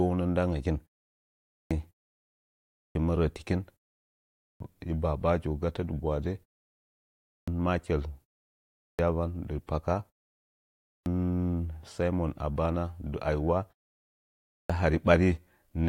ndrwounən ndangəkɨn dzakang mɨ rətikin babajo gatə dɨ bwadə methal javan dɨ pakka simon abana dɨ myuwa hari ɓari inə'ə